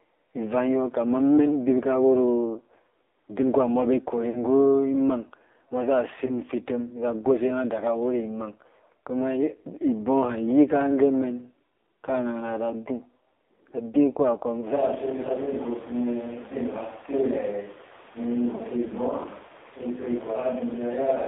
Ivang yɔ kamã mɛn bin kawu kawerhu bun kawu mbɔ kabe korhe nggu imang mbɔ za sĩm ifitem za goshe ngã taka wurhi imang. kuma ibɔɔ hã yikangã mɛn ra dũ karhãrhã na dũ kawu nukɔ saka tsu mɛn ki sisaki goshu kumen ubin gha ki rhɛirhɛ mɛn nĩ goshe ĩbɔɔ. hã nĩ kpo imãng ikorha abin rherhe nã